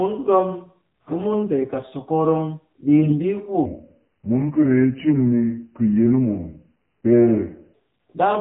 mun ku ɗom, ɓe pee kat so kokorong ɗikin mbii ku munkɨ ryee cin ni kɨ yil mun. Pee ɗaa